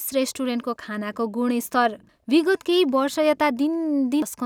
रेस्टुरेन्टको खानाको गुणस्तर विगत केही वर्षयता दिनदिनै खस्कँदै